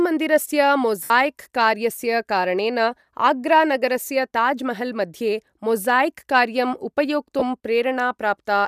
जगमन्दिरस्य mosaic कार्यस्य कारणेन आग्रा नगरस्य ताज् महल् मध्ये मोज़ाय्क् कार्यम् उपयोक्तुं प्रेरणा प्राप्ता